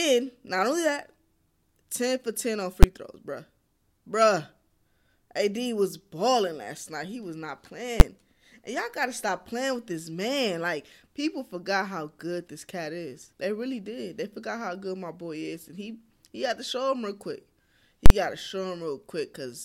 Then, not only that, 10 for 10 on free throws, bruh. Bruh. AD was balling last night. He was not playing. And y'all gotta stop playing with this man. Like, people forgot how good this cat is. They really did. They forgot how good my boy is. And he he had to show him real quick. He gotta show him real quick because